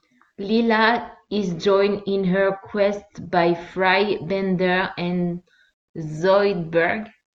Leela is joined in her quest by Fry, Bender, and Zoidberg.